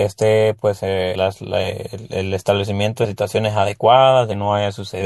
esté pues eh, las, la- el, el establecimiento situaciones adecuadas, de que no haya suciedad,